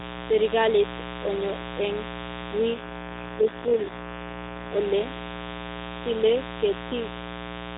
serikalit onyo eng' wiy tugul ole tile ketik